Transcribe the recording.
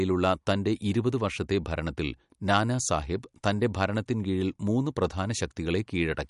നിലയിലുള്ള തൻ്റെ ഇരുപത് വർഷത്തെ ഭരണത്തിൽ, നാനാസാഹെബ് തൻറെ ഭരണത്തിൻ കീഴിൽ മൂന്ന് പ്രധാന ശക്തികളെ കീഴടക്കി.